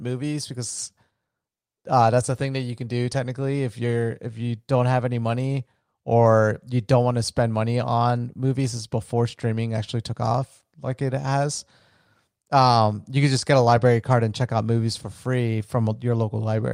movies because uh, that's a thing that you can do technically if you're if you don't have any money or you don't want to spend money on movies is before streaming actually took off like it has. Um, you could just get a library card and check out movies for free from your local library.